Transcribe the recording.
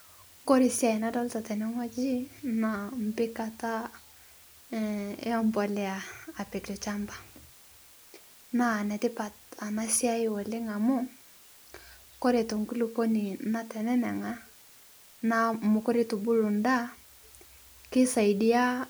Kore siai nadolita tenee ng'hojii naa mpikataa empolea apik lshampa naa netipat ana siai oleng' amuu kore the nkuliponii nateneneng'a naa mokure eitubuluu ndaa keisaidia